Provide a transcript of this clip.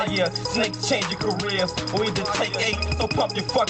year. Snake change your careers. We either take eight. So pump your fucking